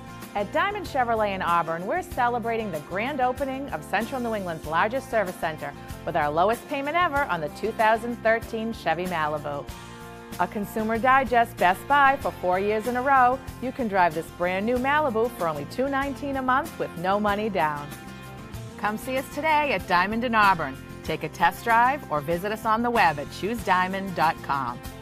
At Diamond Chevrolet in Auburn, we're celebrating the grand opening of Central New England's largest service center with our lowest payment ever on the 2013 Chevy Malibu. A Consumers Digest Best Buy for four years in a row, you can drive this brand new Malibu for only $219 a month with no money down. Come see us today at Diamond in Auburn. Take a test drive or visit us on the web at choosediamond.com.